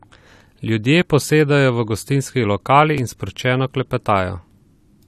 Ljudje posedajo v gostinskih lokalih in sproščeno klepetajo.